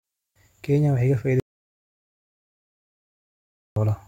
Kenya waxay ka faa'iidaysan xoolaha.